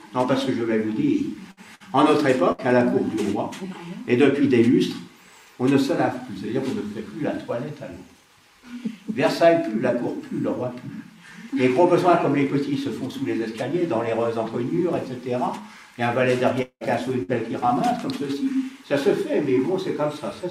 non, parce que je vais vous dire, en notre époque, à la cour du roi, et depuis des lustres, on ne se lave plus, c'est-à-dire qu'on ne fait plus la toilette à l'eau. Versailles plus, la cour plus, le roi plus. Les gros besoins comme les petits se font sous les escaliers, dans les entremurs, etc. Il y a un valet derrière un seau, une pelle qui ramasse, comme ceci. Ça se fait, mais bon, c'est comme ça. Ça,